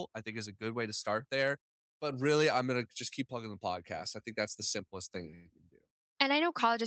I think is a good way to start there. But really, I'm going to just keep plugging the podcast. I think that's the simplest thing you can do. And I know colleges